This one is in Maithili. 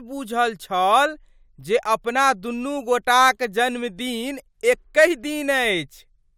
बूझल छल जे अपना दुनू गोटाक जन्मदिन एकहि दिन अछि।